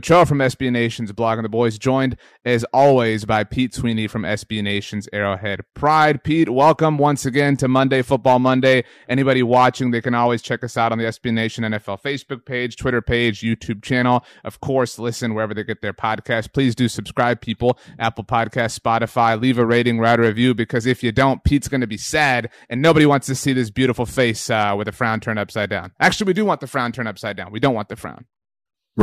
Ochoa from SB Nation's Blogging the Boys, joined as always by Pete Sweeney from SB Nation's Arrowhead Pride. Pete, welcome once again to Monday Football Monday. Anybody watching, they can always check us out on the SB Nation NFL Facebook page, Twitter page, YouTube channel channel. Of course, listen wherever they get their podcast. Please do subscribe, people. Apple Podcast, Spotify. Leave a rating, write a review, because if you don't, Pete's going to be sad, and nobody wants to see this beautiful face uh, with a frown turned upside down. Actually, we do want the frown turned upside down. We don't want the frown.